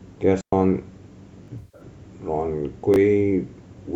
Gaston Dutronquoy